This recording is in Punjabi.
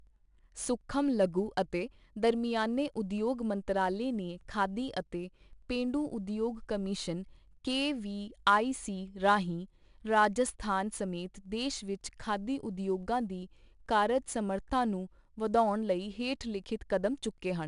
ਸੂਖਮ, ਲਘੂ ਅਤੇ ਦਰਮਿਆਨੇ ਉਦਯੋਗ ਮੰਤਰਾਲੇ ਨੇ ਖਾਦੀ ਅਤੇ ਪੇਂਡੂ ਉਦਯੋਗ ਕਮਿਸ਼ਨ ਕੇਵੀਆਈਸੀ ਰਾਹੀਂ ਰਾਜਸਥਾਨ ਸਮੇਤ ਦੇਸ਼ ਵਿੱਚ ਖਾਦੀ ਉਦਯੋਗਾਂ ਦੀ ਕਾਰਜ ਸਮਰੱਥਾ ਨੂੰ ਵਧਾਉਣ ਲਈ ਹੇਠਲਿਖਤ ਕਦਮ ਚੁੱਕੇ ਹਨ